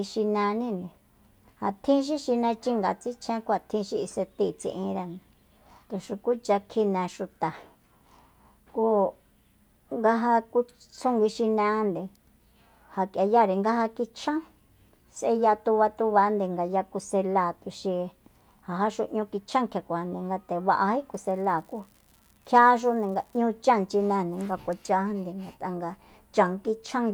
xineníre ja tjin xi xine chinga tsikjien kú ja tjin xi isetíi tsi'inrende tu xukucha kjine xuta ku nga ja kutsungui xinejande ja k'ia yare nga ja kichjaán s'eya tubatubande ngaya kuseláa tuxi ja jáxu n'ñu kichjan kjiakuande nga nde ba'ají kuseláa ku kjiaxunde nga n'ñu chan chinende nga kuachande ngat'a nga chan kichjangui